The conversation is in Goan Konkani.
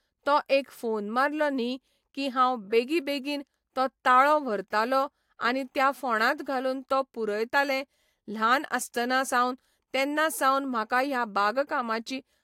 तो एक फोन मारलो न्ही की हांव बेगीबेगीन तो ताळो व्हरताले आनी त्या फोंडांत घालून तो पुरयतालें ल्हान आसताना सावन तेन्ना सावन म्हाका ह्या बागकामाची